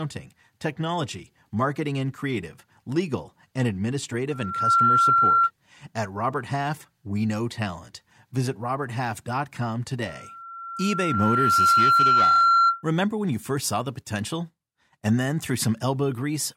accounting, technology, marketing and creative, legal, and administrative and customer support. At Robert Half, we know talent. Visit RobertHalf.com today. eBay Motors is here for the ride. Remember when you first saw the potential? And then, through some elbow grease,